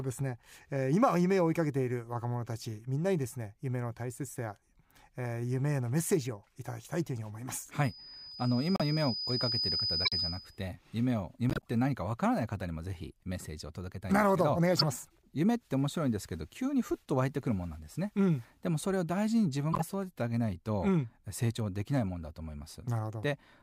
ですね、えー、今夢を追いかけている若者たちみんなにですね夢の大切さや、えー、夢へのメッセージをいただきたいというふうに思います。はいあの今夢を追いかけてる方だけじゃなくて夢を夢って何かわからない方にもぜひメッセージを届けたいんですけどなるほどお願いします夢って面白いんですけど急にふっと湧いてくるもんなんですね、うん、でもそれを大事に自分が育ててあげないと成長できないもんだと思います、ほで